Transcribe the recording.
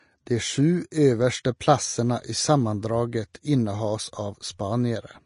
De sju øverste plassene i sammendraget innehas av spaniere.